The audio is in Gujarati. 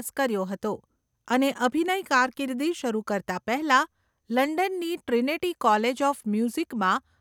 કર્યો હતો અને અભિનય કારકિર્દી શરૂ કરતા પહેલા લંડનની ટ્રિનિટી કોલેજ ઓફ મ્યુઝિકમાં